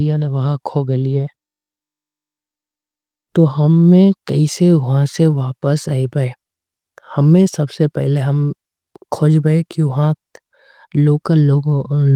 सबले पहिले खोजे कि लोकल लोग